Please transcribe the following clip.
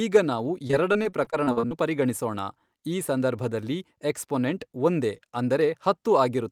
ಈಗ ನಾವು ಎರಡನೇ ಪ್ರಕರಣವನ್ನು ಪರಿಗಣಿಸೋಣ, ಈ ಸಂದರ್ಭದಲ್ಲಿ ಎಕ್ಷಪೊನೆಂಟ್ ಒಂದೇ ಅಂದರೆ ಹತ್ತು ಆಗಿರುತ್ತದೆ.